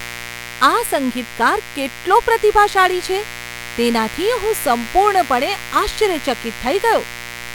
આ સંગીતકાર કેટલો પ્રતિભાશાળી છે, તેનાથી હું સંપૂર્ણપણે આશ્ચર્યચકિત થઈ ગયો.